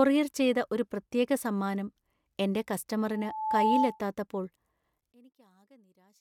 Courier ചെയ്ത ഒരു പ്രത്യേക സമ്മാനം എന്‍റെ കസ്റ്റമറിന് കൈയിൽ എത്താത്തപ്പോൾ എനിക്കാകെ നിരാശയായി.